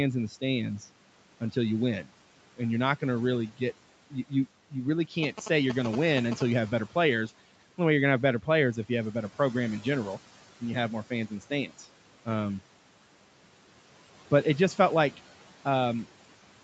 in the stands until you win and you're not going to really get you, you you really can't say you're going to win until you have better players the only way you're going to have better players if you have a better program in general and you have more fans in the stands um, but it just felt like um,